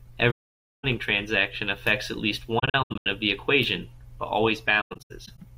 Every accounting transaction affects at least one element of the equation, but always balances.